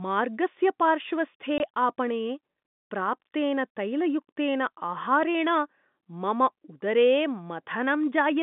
मार्गस्य पार्श्वस्थे आपणे प्राप्तेन तैलयुक्तेन आहारेण मम उदरे मथनं जायते।